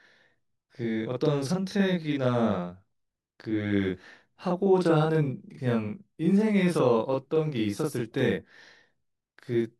그 어떤 선택이나 그 하고자 하는 그냥 인생에서 어떤 게 있었을 때 그